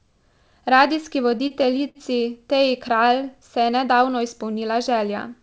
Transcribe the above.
Radijski voditeljici Teji Kralj se je nedavno izpolnila želja.